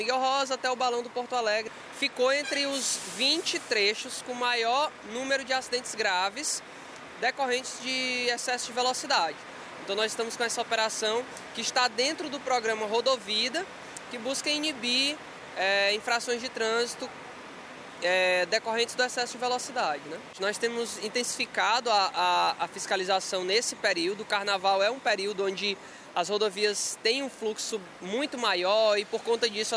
Miguel Rosa até o balão do Porto Alegre, ficou entre os 20 trechos com maior número de acidentes graves decorrentes de excesso de velocidade. Então nós estamos com essa operação que está dentro do programa Rodovida, que busca inibir é, infrações de trânsito é, decorrentes do excesso de velocidade. Né? Nós temos intensificado a, a, a fiscalização nesse período. O carnaval é um período onde as rodovias têm um fluxo muito maior e por conta disso